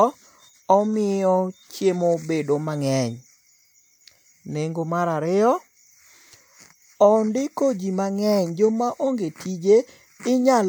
omiyo chiemo bedo mang'eny. Nengo mar ariyo, ondiko ji mang'eny. Joma onge tije inyalo